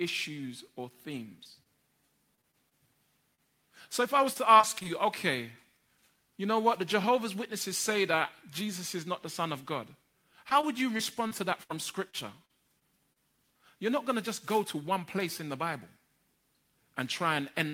issues or themes. So if I was to ask you, okay, you know what? The Jehovah's Witnesses say that Jesus is not the Son of God. How would you respond to that from Scripture? You're not going to just go to one place in the Bible and try and end